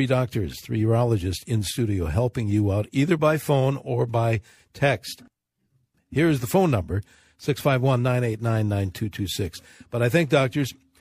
doctors, three urologists in studio helping you out either by phone or by text. Here is the phone number 651 989 9226. But I think, doctors,